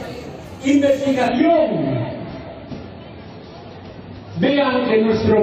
investigación, Vean que nuestro